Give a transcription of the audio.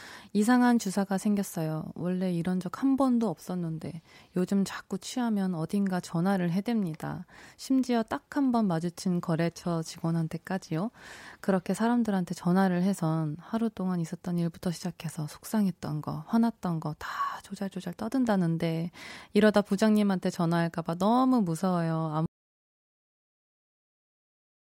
이상한 주사가 생겼어요. 원래 이런 적 한 번도 없었는데 요즘 자꾸 취하면 어딘가 전화를 해댑니다. 심지어 딱 한 번 마주친 거래처 직원한테까지요. 그렇게 사람들한테 전화를 해선 하루 동안 있었던 일부터 시작해서 속상했던 거, 화났던 거 다 조잘조잘 떠든다는데 이러다 부장님한테 전화할까봐 너무 무서워요. 아무래도